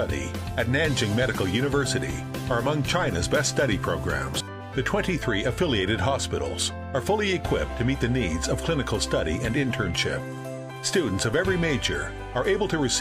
study at Nanjing Medical University are among China's best study programs. The 23 affiliated hospitals are fully equipped to meet the needs of clinical study and internship. Students of every major are able to receive